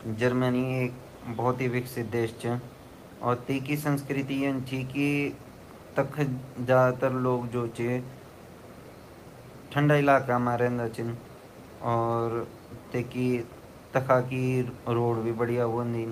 मॉडरेट मौसम वोंदु अर वख जर्मनी ब्वोली जांदी जू हिटलर ची उ भी जर्मनी छो अर जर्मनी मा जु रोड छीन मकान ची भोत सुन्दर सुन्दर ल्वोक वो देखनते जांद।